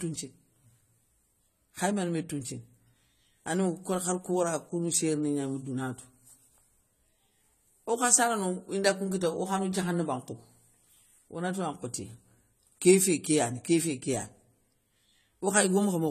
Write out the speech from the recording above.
tounthini, khayimane mé tounthini, ane mougou kone khar kou wara, kou ni sér ni gna ama douna tou, okha sarano inda koun kita okha no diakhanaba nkhobo, onato yankhotiya, kéfé kéyani kéfé kéyani, okha igo makha mokhobé